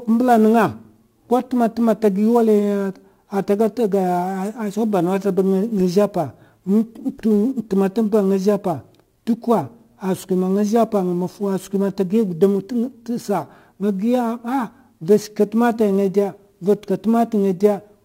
mbela nenga'a ko tema tema a tagi wali, ta tsau ball ba nga zhe a pa, temam tema ba nga zhe a pa, duka a tema tema, va gau kat ma ata nga giya va do kat